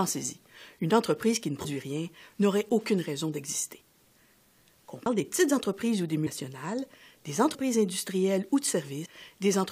Pensez-y, une entreprise qui ne produit rien n'aurait aucune raison d'exister. Qu'on parle des petites entreprises ou des multinationales, des entreprises industrielles ou de services, des